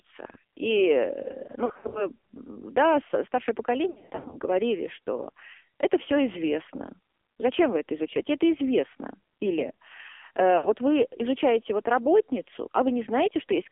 И, э, ну, как бы, да, старшее поколение там говорили, что это все известно. Зачем вы это изучаете? Это известно. Или э, вот вы изучаете вот работницу, а вы не знаете, что есть